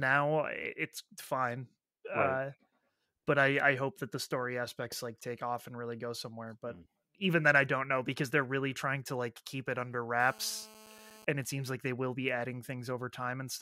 now, it's fine. Right. Uh, but I, I hope that the story aspects like take off and really go somewhere. But mm. even then, I don't know because they're really trying to like keep it under wraps, and it seems like they will be adding things over time and